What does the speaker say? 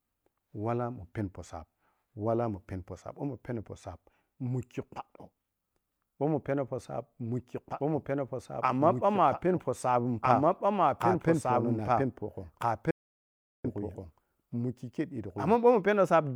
wala mun peni poh sab, wala mun peni poh sab ɓou mun peni poh sab mukki kpaddou ɓou mun peno poh sab mukki kpaddou amma ɓou mah pɛnipoh saha fa kha peni pohno na peni pohghom ti khuyel amma ɓou mun peno poh sabim